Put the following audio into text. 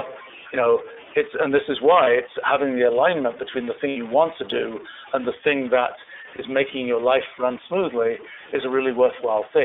you know it's and this is why it's having the alignment between the thing you want to do and the thing that is making your life run smoothly is a really worthwhile thing